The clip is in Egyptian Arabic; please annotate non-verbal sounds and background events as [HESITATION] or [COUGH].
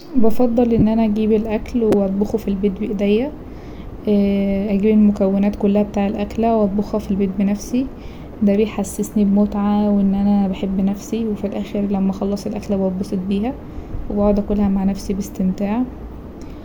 بفضل ان انا اجيب الاكل واطبخه في البيت بإيديا [HESITATION] اجيب المكونات كلها بتاع الأكلة واطبخها في البيت بنفسي دا بيحسسني بمتعة وان انا بحب نفسي وفي الاخر لما اخلص الأكلة بتبسط بيها وبقعد اكلها مع نفسي بإستمتاع